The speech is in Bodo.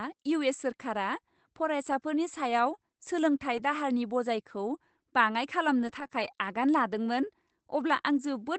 इउ.एस. सोरखारा फरायसाफोरनि सायाव सोलोंथाय दाहारनि बजायखौ बाङाइ खालामनो थाखाय आगान लादोंमोन, अब्ला आं जोबोद